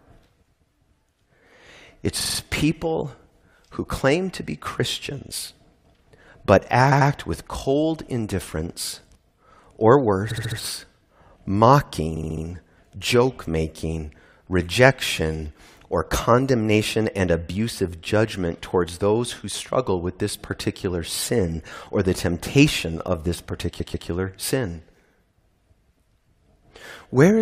It's people who claim to be Christians but act with cold indifference or worse, mocking, joke making, rejection, or condemnation and abusive judgment towards those who struggle with this particular sin or the temptation of this particular sin. Where